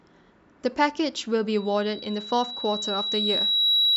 the package will be awarded in the fourth quarter of the year